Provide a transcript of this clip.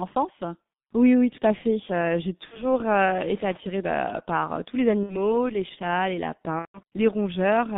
enfance oui, oui, tout à fait. Euh, j'ai toujours euh, été attirée bah, par euh, tous les animaux, les chats, les lapins, les rongeurs,